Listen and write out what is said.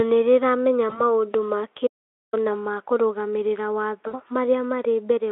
nĩ rĩramenya maũndũ ma na ma kũrũgamĩrĩra watho marĩa marĩ mbere